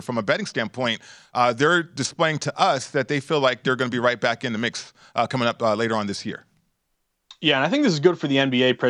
from a betting standpoint, uh, they're displaying to us that they feel like they're going to be right back in the mix uh, coming up uh, later on this year. Yeah, and I think this is good for the NBA, Pritch,